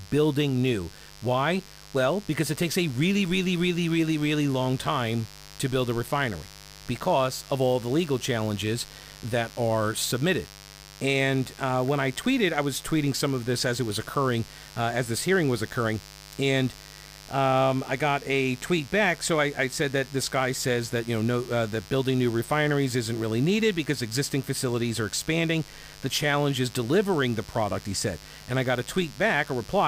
building new. Why? Well, because it takes a really, really, really, really, really long time to build a refinery because of all the legal challenges that are submitted. And uh, when I tweeted, I was tweeting some of this as it was occurring, uh, as this hearing was occurring. And um, I got a tweet back. So I, I, said that this guy says that you know no, uh, that building new refineries isn't really needed because existing facilities are expanding. The challenge is delivering the product, he said. And I got a tweet back, a reply